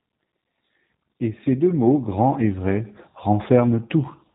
Et ces deux mots, grand et vrai, renferment tout.